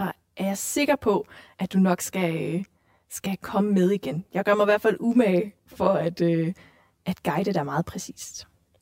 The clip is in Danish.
er jeg sikker på, at du nok skal, øh, skal komme med igen. Jeg gør mig i hvert fald umage for at, øh, at guide dig meget præcist.